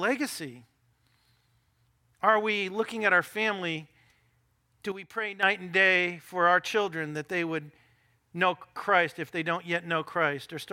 legacy. Are we looking at our family? Do we pray night and day for our children that they would know Christ if they don't yet know Christ or start